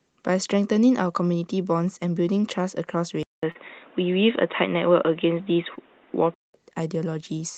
by strengthening our community bonds and building trust across races we weave A tight network against these who warped ideologies